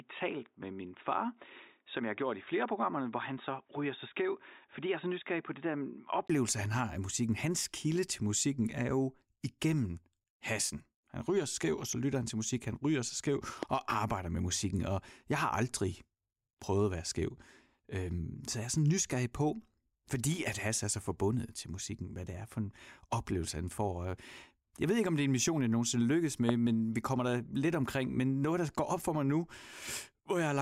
talt med min far, som jeg har gjort i flere programmer, hvor han så ryger sig skæv, fordi jeg er så nysgerrig på det der oplevelse, han har af musikken. Hans kilde til musikken er jo igennem Hassen. Han ryger sig skæv, og så lytter han til musik, han ryger sig skæv og arbejder med musikken, og jeg har aldrig prøvet at være skæv. Øhm, så jeg er sådan nysgerrig på, fordi at Hass er så forbundet til musikken, hvad det er for en oplevelse, han får. Jeg ved ikke, om det er en mission, jeg nogensinde lykkes med, men vi kommer der lidt omkring. Men noget, der går op for mig nu, hvor jeg har